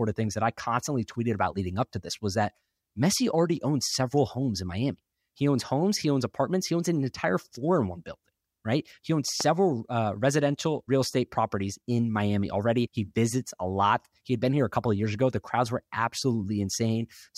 things that I constantly tweeted about leading up to this was that Messi already owns several homes in Miami. He owns homes, he owns apartments, he owns an entire floor in one building right? He owns several uh, residential real estate properties in Miami already. He visits a lot. He had been here a couple of years ago. The crowds were absolutely insane.